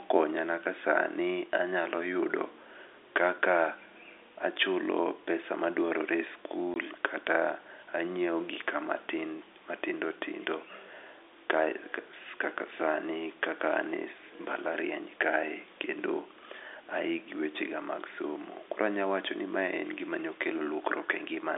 emokonya nyaka sani anyalo yudo kaka achulo pesa maduarore e skul kata anyiewo gika matindo tindo nyaka kaka sani kaka anie mbalarieny kendo ahi gi wechega mag somo. Koro anyalo wacho ni mae en gima nyalo kelo konyruok e ngimana